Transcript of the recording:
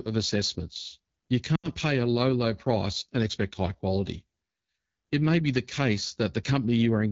of assessments. You can't pay a low, low price and expect high quality it may be the case that the company you are